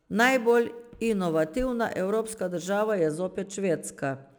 Najbolj inovativna evropska država je zopet Švedska.